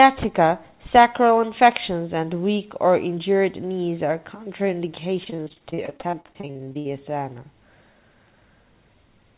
Sciatica, sacral infections and weak or injured knees are contra-indications to attempting the asana.